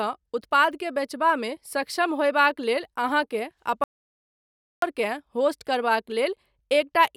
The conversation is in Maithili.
उत्पादकेँ बेचबामे सक्षम होयबाक लेल अहाँकेँ अपन स्टोरकेँ होस्ट करबाक लेल एक टा